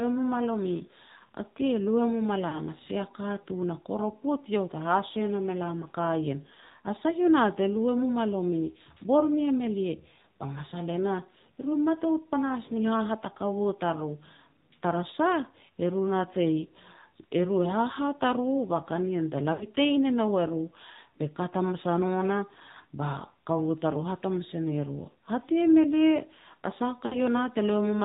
e mum a lomi", "A ke lu e mum a lam, a sia katun a koroput iau te haso e nam e lam a ka ien", "A sa yo nah te lu e mum a lomi, bor miam elia." Ba masa e nah ru matout panahas ni hahat a kaua tariru, tara sah eru natei, e ru hahat a ru ba ka nien te la bitein e nou e ru, be kat hamas a no nah, ba kaua tariru e hat hamas e ne ru. "Hat im e lia a sah a ka te lu e ma